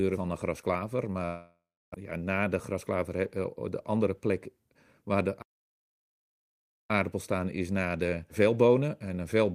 scheuren van een grasklaver, maar ja, na de grasklaver, eh, de andere plek waar de aardappels staan is na de velbonen. En een velbonen